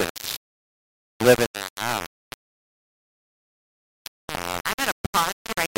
living that out of hearing God's voice. Yeah. Uh, I'm going to pause you right